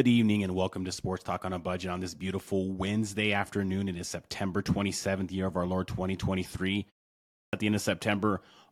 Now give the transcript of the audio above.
evening and welcome to Sports Talk on a Budget on this beautiful Wednesday afternoon. It is September 27th, year of our Lord 2023. at the end of September,